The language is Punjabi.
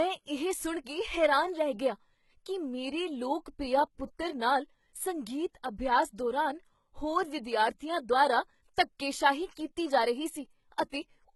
ਮੈਂ ਇਹ ਸੁਣ ਕੇ ਹੈਰਾਨ ਰਹਿ ਗਿਆ ਕੀ ਮੇਰੇ ਲੋਕ ਪ੍ਰਿਆ ਪੁੱਤਰ ਨਾਲ ਸੰਗੀਤ ਅਭਿਆਸ ਦੌਰਾਨ ਹੋਰ ਵਿਦਿਆਰਥੀਆਂ ਦੁਆਰਾ ਧੱਕੇਸ਼ਾਹੀ ਕੀਤੀ ਜਾ ਰਹੀ ਸੀ ਅਤੇ